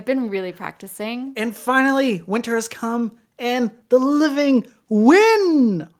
been really practicing. And finally, winter has come and the living win.